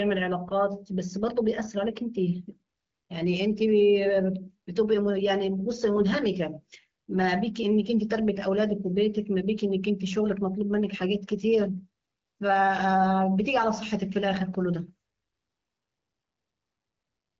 علاقات بس برضه بيأثر عليك انت يعني انت ب- بتبقي م- يعني بصي منهمكة ما بيك انك انت تربية اولادك وبيتك ما بيك انك انت شغلك مطلوب منك حاجات كتير فبتيجي على صحتك في الاخر كله